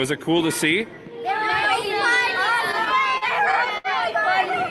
Was it cool to see?